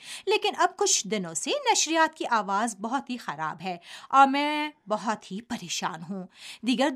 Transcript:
لیکن اب کچھ دنوں سے نشریات کی آواز بہت ہی خراب ہے اور میں بہت ہی پریشان ہوں دیگر